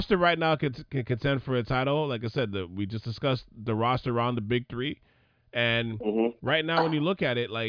right now can, can contend for a title. Like I said, the, we just discussed the roster around the big three, and mm-hmm. right now when you look at it,